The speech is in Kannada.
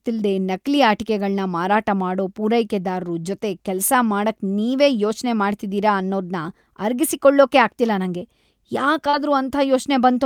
ನಿಯತ್ತಿಲ್ದೇ ನಕಲಿ ಆಟಿಕೆಗಳ್ನ ಮಾರಾಟ ಮಾಡೋ ಪೂರೈಕೆದಾರ್ರು ಜೊತೆ ಕೆಲ್ಸ ಮಾಡಕ್‌ ನೀವ್‌ ಯೋಚ್ನೆ ಮಾಡ್ತಿದೀರ ಅನ್ನೋದ್ನ ಅರಗಿಸ್ಕೊಳಕ್ಕೇ ಆಗ್ತಿಲ್ಲ ನಂಗೆ, ಯಾಕಾದ್ರೂ ಅಂಥ ಯೋಚ್ನೆ ಬಂತೋ